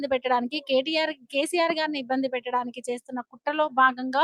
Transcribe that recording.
పెట్టడానికి కేటీఆర్ కేసీఆర్ గారిని ఇబ్బంది పెట్టడానికి చేస్తున్న కుట్రలో భాగంగా